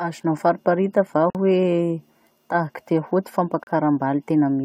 Azonao fariparita va hoe tahaky ty ahoa ty fampakaram-baly tena